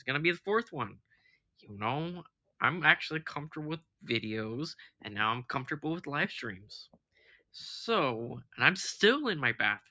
gonna be the fourth one. You know, I'm actually comfortable with videos and now I'm comfortable with live streams. So and I'm still in my bathrobe.